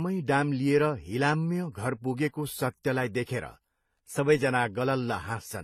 डामैडाम लिएर हिलाम्य घर पुगेको सत्यलाई देखेर सबैजना गलल्ल हाँस्छन्।